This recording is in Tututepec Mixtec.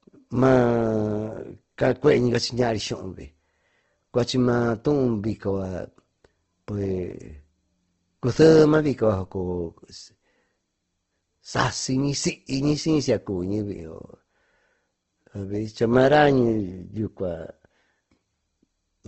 maa caa cueñi cuachi ñaari syuú vi cuaama tuú bicoo yucua puecusee maa bico yucua sasiñi siyñi siy sica cubiñi vio cha maa raa